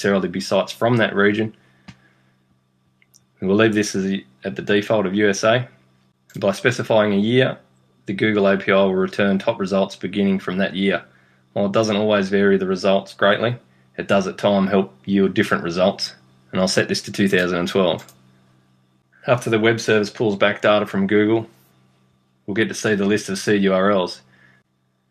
be sites from that region. we'll leave this the, at the default of USA. by specifying a year, the Google API will return top results beginning from that year. While it doesn't always vary the results greatly, it does at times help yield different results and I'll set this to 2012. After the web service pulls back data from Google, we'll get to see the list of seed URLs.